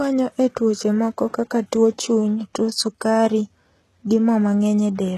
gikonyo e tuoche moko kaka tuo chuny, tuo sukari gi mo mang'eny e del